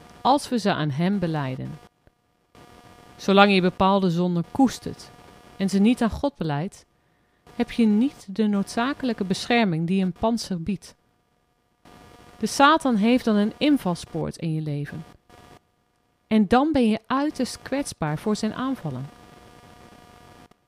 als we ze aan Hem beleiden. Zolang je bepaalde zonden koestert en ze niet aan God beleidt, heb je niet de noodzakelijke bescherming die een panzer biedt. De Satan heeft dan een invalspoort in je leven. En dan ben je uiterst kwetsbaar voor zijn aanvallen.